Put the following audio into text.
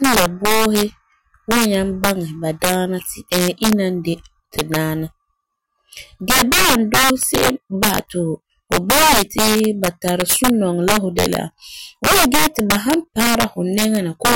n la boohi wan nyaŋɛ baŋɛ badaana ti ɛɛ ina n de ti badaana. Gee ba wan doose se'em basɛ ti fu baŋɛ yeti ba tari suŋerɛ la hu de la hu wan nyɛ gee ti ba han paara hu nɛŋa na koo